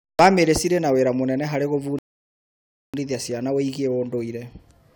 Bamĩrĩ cirĩ na wĩra mũnene harĩ gũbundithia ciana wĩgie ũndũire.